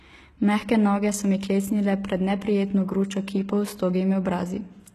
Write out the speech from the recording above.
Mehke noge so mi klecnile pred neprijetno gručo kipov s togimi obrazi.